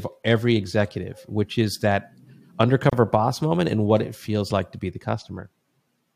every executive, which is that undercover boss moment and what it feels like to be the customer,